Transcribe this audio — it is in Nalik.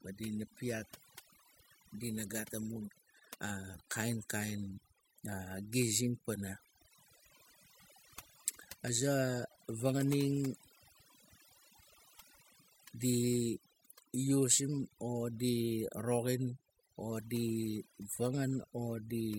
Ma dina piat dina gaat amun kainkain gizing pana. Aza vanganing di usim odi roxin odi fangan o di